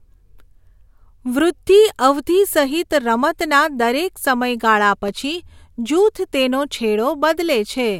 વૃદ્ધિ અવધિ સહિત રમતના દરેક સમયગાળા પછી જૂથ તેનો છેડો બદલે છે.